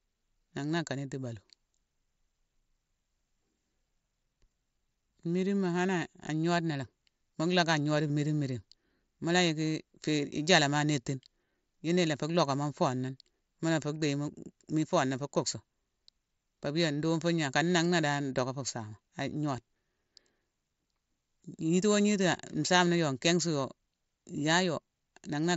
Nan na akan di balu. Mmidima, hanaa-a- ngnode la, mu loo ka ngnode midine-midine, mula yicki-i fii i jalama a nettine. Yun na ilafu lockamo nfona, mulafu deyi-mu-mi fona fu kucksu. Papia ndufugna akan nan na dan docka fu saama agnode. Gnitiwo-ngniti-a-nsamni yo: nkinghsi yo, yaa yo, nan na